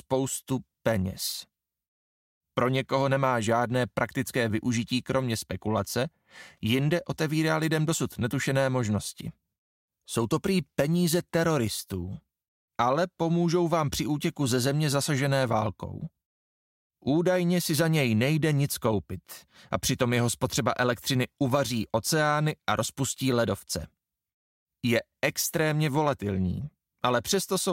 spoustu peněz. Pro někoho nemá žádné praktické využití kromě spekulace, jinde otevírá lidem dosud netušené možnosti. Jsou to prý peníze teroristů, ale pomůžou vám při útěku ze země zasažené válkou. Údajně si za něj nejde nic koupit a přitom jeho spotřeba elektřiny uvaří oceány a rozpustí ledovce je extrémně volatilní, ale přesto jsou